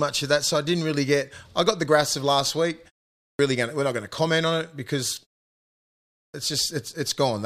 much of that, so I didn't really get. I got the grass of last week. really going. to We're not going to comment on it because. it's just it's it's gone.